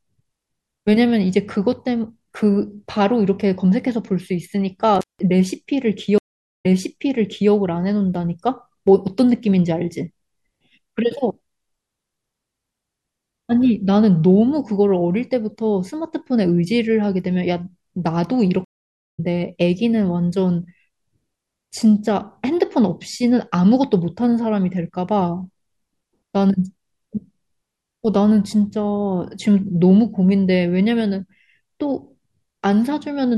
왜냐면 이제 그것 때문에 그 바로 이렇게 검색해서 볼 수 있으니까 레시피를 기억을 안 해놓는다니까? 뭐 어떤 느낌인지 알지? 그래서 아니, 나는 너무 그거를 어릴 때부터 스마트폰에 의지를 하게 되면, 야, 나도 이렇게 됐는데, 애기는 완전 진짜 핸드폰 없이는 아무것도 못하는 사람이 될까 봐. 나는, 어, 나는 진짜 지금 너무 고민돼. 왜냐면은 또 안 사주면은